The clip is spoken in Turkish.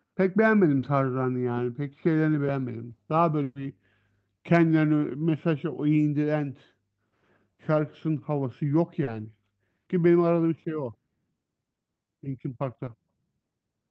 Pek beğenmedim tarzlarını yani. Pek şeylerini beğenmedim. Daha böyle bir kendilerini mesajı o in the end şarkısının havası yok yani. Ki benim aradığım şey o. Linkin Park'ta.